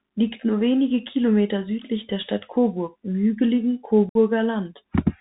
liegt nur wenige Kilometer südlich der Stadt Coburg im hügeligen Coburger Land.